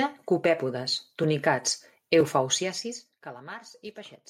copèpodes, tunicats, eufausiacis, calamars i peixets.